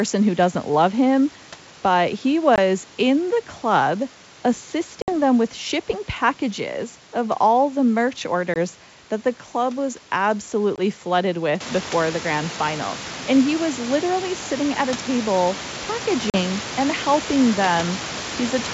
person who doesn't love him but he was in the club assisting them with shipping packages of all the merch orders that the club was absolutely flooded with before the grand final. And he was literally sitting at a table packaging and helping them. He's a